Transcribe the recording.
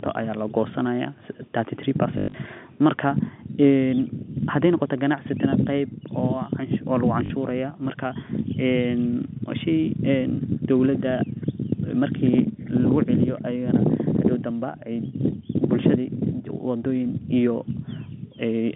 ayaa lagosanayaa, waa lagu canshuraha, dowlada marka lagu celiyo bulshada wadoyin aay